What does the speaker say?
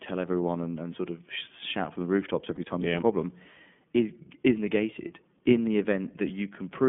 tell everyone and, and sort of shout from the rooftops every time you yeah. have a problem is is negated in the event that you can